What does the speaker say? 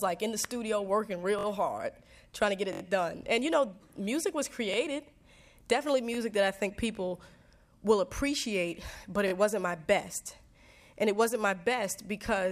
like in the studio working real hard, trying to get it done. And you know, music was created definitely music that I think people will appreciate, but it wasn't my best. And it wasn't my best because